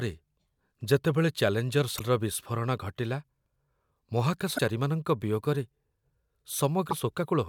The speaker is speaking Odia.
ପରେ ଯେତେବେଳେ ଚାଲେଞ୍ଜର ସଟଲ୍‌ର ବିସ୍ଫୋରଣ ଘଟିଲା, ମହାକାଶଚାରୀମାନଙ୍କ ବିୟୋଗରେ ସମଗ୍ର ଶୋକାକୁଳ